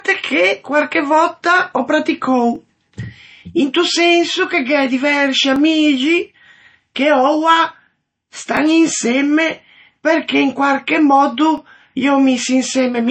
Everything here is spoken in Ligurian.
che quarche vòtta ò pratticou, into senso che gh'é diversci amixi che oua stan insemme perché in quarche mòddo î ò missi insemme